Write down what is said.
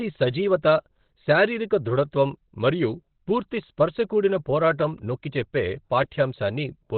ఇది సజీవత, శారీరక దృఢత్వం మరియు పూర్తి స్పర్శ కూడిన పోరాటం నొక్కిచెప్పే పాఠ్యాంశాన్ని